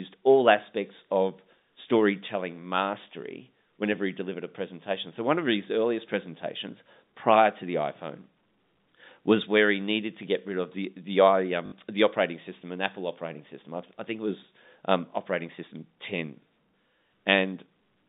all aspects of storytelling mastery whenever he delivered a presentation. So, one of his earliest presentations prior to the iPhone was where he needed to get rid of the the um, the operating system, an Apple operating system. I, I think it was um, operating system ten, and